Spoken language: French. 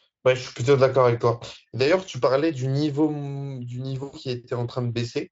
Ouais, je suis plutôt d'accord avec toi. D'ailleurs, tu parlais du niveau, du niveau qui était en train de baisser.